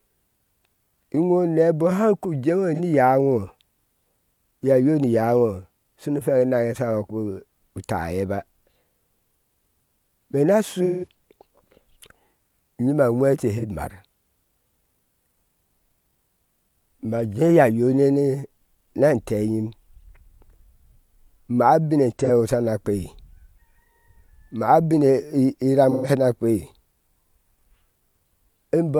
Iŋo unéé bik haku jeŋo ni inyaŋo a yoayo ni iyaa ŋo shunu fweŋ enan eye sha ɔɔk doye uta eyeba mema shui yima awhee entee she mar ma jee a yoayo nene na antee yim unaa ubine enteŋoshana kpei umar abin iramcye shana kpei inbɔɔ